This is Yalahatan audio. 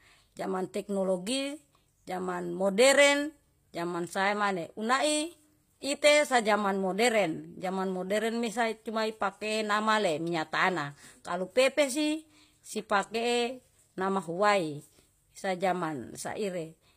zaman teknologi, zaman moderen, zaman samane unai ite sazaman moderen. Zaman moderen mehsai cuma pake namale minyak tanah, kalau pepesi sipake nama huwai sazaman saire.